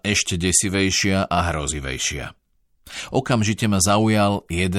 ešte desivejšia a hrozivejšia. Okamžite ma zaujal jeden